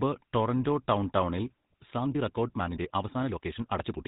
Toronto ഡൗൺടൗണിൽ Sam the Record മാനിന്റെ അവസാന ലൊക്കേഷൻ അടച്ചുപൂട്ടി.